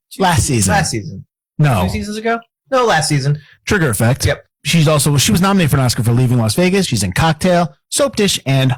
Two, last season. Last season. No. Two seasons ago? No, last season. Trigger Effect. Yep. She's also she was nominated for an Oscar for Leaving Las Vegas. She's in Cocktail, Soap Dish, and